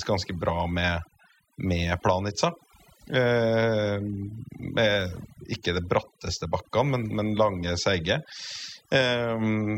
ganske bra med, med Planica. Eh, med ikke det bratteste bakkene, men, men, lange, seige. Eh,